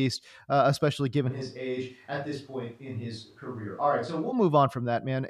least, uh, especially given his age at this point in his career. All right, so we'll move on from that, man.